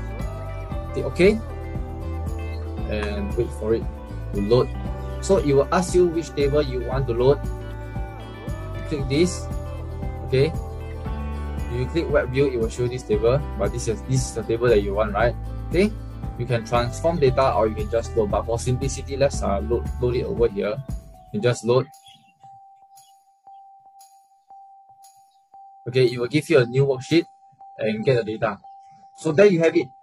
Click OK and wait for it to load. So it will ask you which table you want to load. click this, okay? You click web view, it will show this table, but this is this is the table that you want, right? Okay? you can transform data or you can just load. But for simplicity, let's uh, load, load it over here. You just load. Okay, it will give you a new worksheet and get the data. So there you have it.